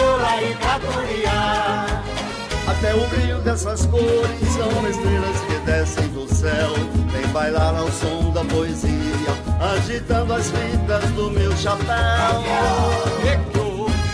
e caturia é o brilho dessas cores, são estrelas que descem do céu. Vem bailar ao som da poesia, agitando as fitas do meu chapéu.